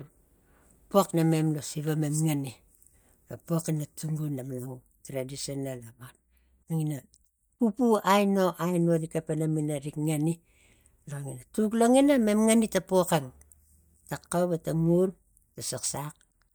pox namem lo siva mem ngani. ta pox ina tumbuna malan traditional tangina pupu aino aino rik xalapang ina ngani longina. tuk lonina mem ngani ta pox ang ta xau etaun ta saxsax